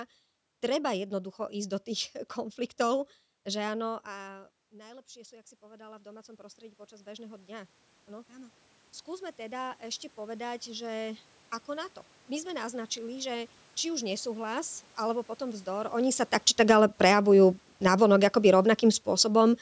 Treba jednoducho ísť do tých konfliktov, že áno, a najlepšie sú, jak si povedala, v domácom prostredí počas bežného dňa. Áno. Áno. Skúsme teda ešte povedať, že ako na to. My sme naznačili, že či už nesúhlas, alebo potom vzdor, oni sa tak či tak ale prejavujú navonok akoby rovnakým spôsobom.